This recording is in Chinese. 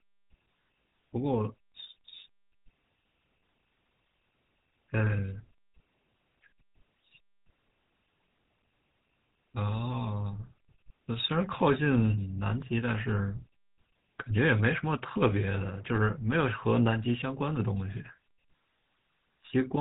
不过。呃，哦，那虽然靠近南极，但是感觉也没什么特别的，就是没有和南极相关的东西。极光